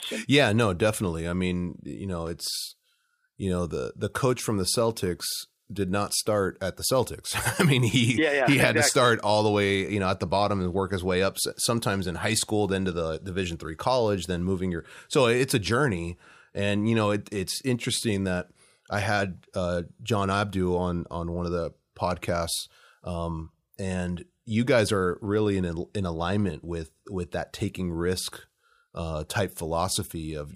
question yeah no definitely I mean you know it's you know the the coach from the Celtics did not start at the Celtics. I mean, he yeah, yeah, he had exactly. to start all the way, you know, at the bottom and work his way up. Sometimes in high school, then to the Division three college, then moving your. So it's a journey, and you know, it, it's interesting that I had uh, John Abdou on on one of the podcasts, um, and you guys are really in in alignment with with that taking risk uh, type philosophy of